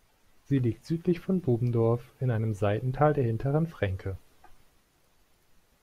Sie liegt südlich von Bubendorf in einem Seitental der Hinteren Frenke.